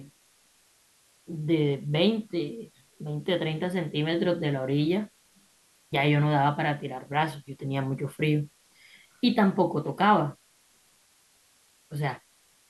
de 20 20 30 centímetros de la orilla, ya yo no daba para tirar brazos, yo tenía mucho frío y tampoco tocaba. O sea,